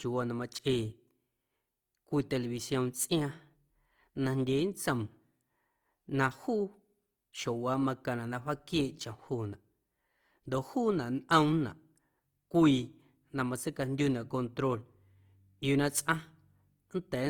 chiuuwaa na machꞌee cwii televisión tsꞌiaaⁿ najndyee nntsoom na juu xjowaaꞌ macaⁿnaꞌ na nncjaaquieeꞌ chom juunaꞌ ndoꞌ juunaꞌ ñꞌoomnaꞌ cwii na matseicajndyunaꞌ control yuu na tsꞌaⁿ nnda̱a̱